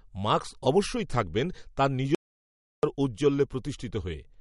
Marx অবশ্যই থাকবেন, তাঁর নিজস্ব ঔজ্জ্বল্যে প্রতিষ্ঠিত হয়ে